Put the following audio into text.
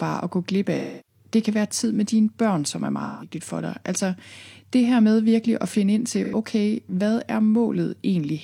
bare at gå glip af Det kan være tid med dine børn, som er meget vigtigt for dig. Altså det her med virkelig at finde ind til, okay, hvad er målet egentlig